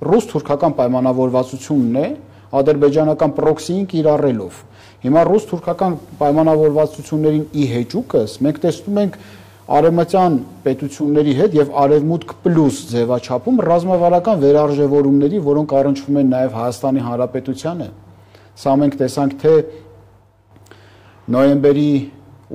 ռուս-թուրքական պայմանավորվածությունն է ադրբեջանական պրոքսիին կիրառելով։ Հիմա ռուս-թուրքական պայմանավորվածություններին ի հեճուկս մենք տեսնում ենք արևմտյան պետությունների հետ եւ արևմուտք պլյուս ձևաչափում ռազմավարական վերարժևորումների, որոնք առնչվում են նաեւ Հայաստանի Հանրապետությանը։ Սա մենք տեսանք, թե նոյեմբերի